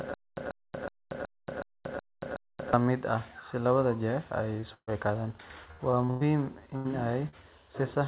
isagana la mid ah si labada jeex ay isugu ekaadaan. Waa muhiim in ay si sax